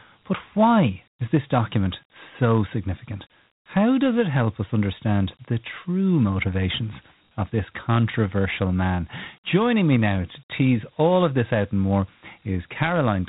But why is this document so significant? How does it help us understand the true motivations of this controversial man. Joining me now to tease all of this out and more is Caroline